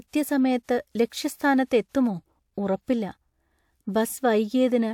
കൃത്യസമയത്ത് ലക്ഷ്യസ്ഥാനത്ത് എത്തുമോ ഉറപ്പില്ല. ബസ് വൈകിയതിന്